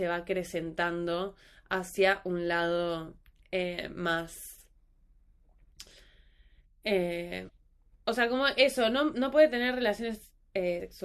va acrecentando hacia un lado eh, más... eh, o sea, como eso, no, no puede tener relaciones eh,